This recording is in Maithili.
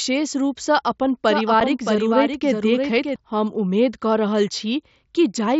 विशेषरूपसँ अपन परिवारक जरूरतिकेँ देखैत हम उम्मेद कऽ रहल छी कि जाहि